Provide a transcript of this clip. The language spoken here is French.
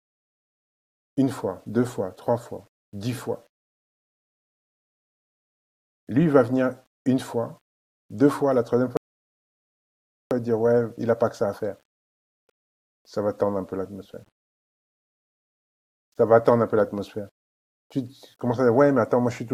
une fois, deux fois, trois fois, dix fois. Lui, il va venir une fois, deux fois, la troisième fois, il va dire ouais, il n'a pas que ça à faire. Ça va tendre un peu l'atmosphère. Ça va tendre un peu l'atmosphère. Tu tu commences à dire ouais, mais attends, moi je suis tout